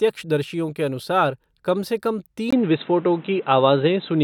दर्शियों के अनुसार, कम से कम तीन विस्फोटों की आवाजें सुनी